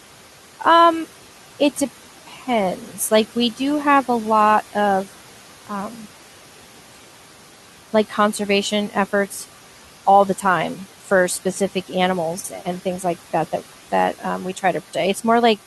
Um, it depends. Like we do have a lot of um like conservation efforts all the time for specific animals and things like that that that um we try to protect. It's more like